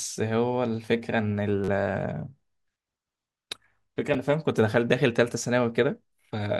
هو الفكره ان ال الفكره ان فاهم كنت دخلت داخل ثالثه ثانوي وكده ف